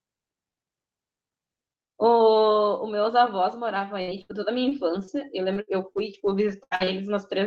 O, os meus avós moravam aí, tipo, toda a minha infância. Eu lembro que eu fui, tipo, visitar eles umas três